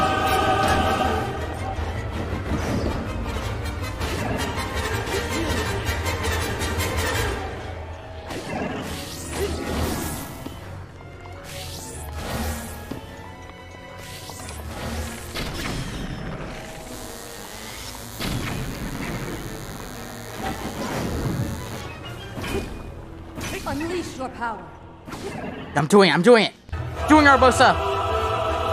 doing it. I'm doing it. Doing Urbosa.